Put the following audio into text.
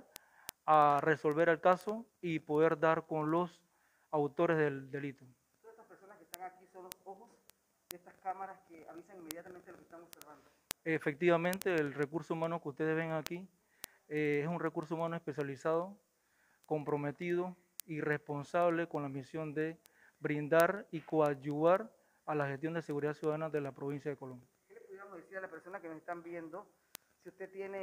a resolver el caso y poder dar con los autores del delito. Todas estas personas que están aquí son los ojos de estas cámaras que avisan inmediatamente lo que están observando. Efectivamente, el recurso humano que ustedes ven aquí eh, es un recurso humano especializado, comprometido y responsable con la misión de brindar y coadyuvar a la gestión de seguridad ciudadana de la provincia de Colombia. ¿Qué le pudiéramos decir a las personas que nos están viendo? Si usted tiene,